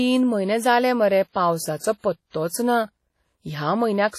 तीन म्हयने जाले मरे पावसाचो पत्तोच ना. ह्या म्हयन्याक